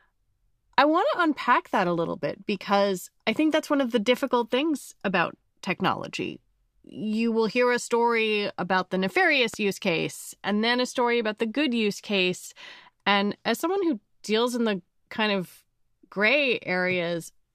I want to unpack that a little bit because I think that's one of the difficult things about technology. You will hear a story about the nefarious use case and then a story about the good use case. And as someone who deals in the kind of gray areas,